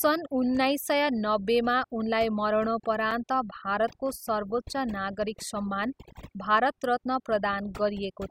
सन् उन्नाइस सय नब्बेमा उनलाई मरणोपरान्त भारतको सर्वोच्च नागरिक सम्मान भारत रत्न प्रदान गरिएको